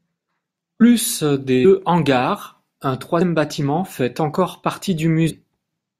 plus des deux hangars, un troisième bâtiment fait encore partie du musée.